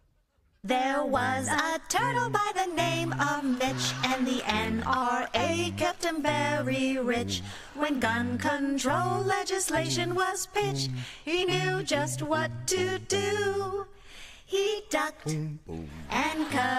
There was a turtle by the name of Mitch, and the NRA kept him very rich. When gun control legislation was pitched, he knew just what to do. He ducked and